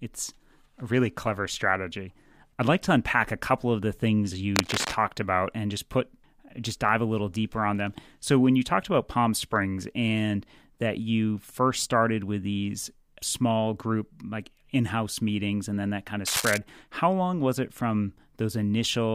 It's a really clever strategy. I'd like to unpack a couple of the things you just talked about and just put just dive a little deeper on them. So when you talked about Palm Springs and that you first started with these small group like in house meetings and then that kind of spread. How long was it from those initial,